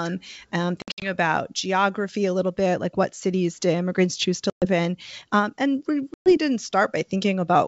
um, thinking about geography a little bit, like what cities do immigrants choose to live in. Um, and we didn't start by thinking about